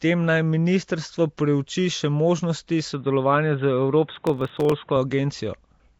tem naj ministrstvo preuči še možnosti sodelovanja z Evropsko vesoljsko agencijo.